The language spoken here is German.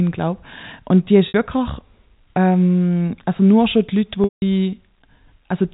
glaube Und die ist wirklich, ähm, also nur schon die Leute, die sie, also die